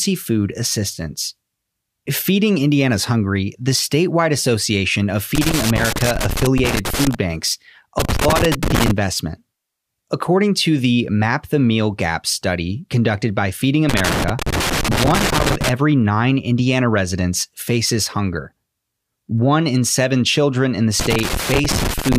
food assistance. Feeding Indiana's Hungry, the statewide association of Feeding America affiliated food banks, applauded the investment. According to the Map the Meal Gap study conducted by Feeding America, one out of every nine Indiana residents faces hunger one in seven children in the state face food